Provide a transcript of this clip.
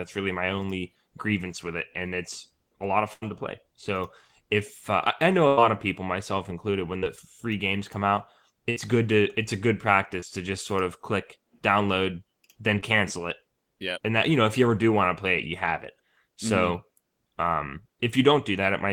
that's really my only grievance with it, and it's a lot of fun to play. So if uh, I know a lot of people, myself included, when the free games come out, it's good to it's a good practice to just sort of click download, then cancel it. Yeah, and that you know if you ever do want to play it, you have it. So mm-hmm. um, if you don't do that, it might